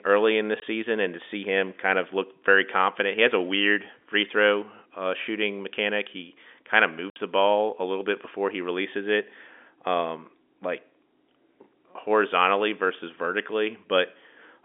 early in the season, and to see him kind of look very confident. He has a weird free throw uh, shooting mechanic. He kind of moves the ball a little bit before he releases it. Um, like horizontally versus vertically, but